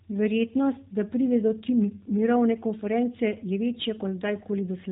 Verjetnost, da pride do te mirovne konference, je večja kot kdaj koli doslej.